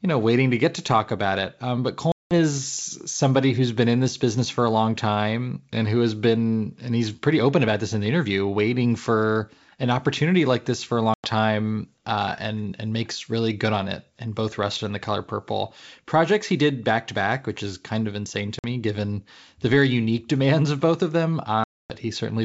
you know, waiting to get to talk about it. Um, but Colman is somebody who's been in this business for a long time and who has been, and he's pretty open about this in the interview, waiting for an opportunity like this for a long time uh, and, and makes really good on it in both Rust and The Color Purple. Projects he did back to back, which is kind of insane to me given the very unique demands of both of them, um, but he certainly